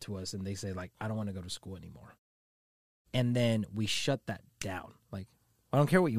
to us and they say like I don't want to go to school anymore. And then we shut that down. Like I don't care what you